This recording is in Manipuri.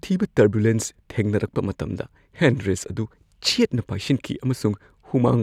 ꯁꯥꯊꯤꯕ ꯇꯔꯕꯨꯂꯦꯟꯁ ꯊꯦꯡꯅꯔꯛꯄ ꯃꯇꯝꯗ ꯍꯦꯟ ꯔꯦꯁ꯭ꯠ ꯑꯗꯨ ꯆꯦꯠꯅ ꯄꯥꯏꯁꯤꯟꯈꯤ ꯑꯃꯁꯨꯡ ꯍꯨꯃꯥꯡ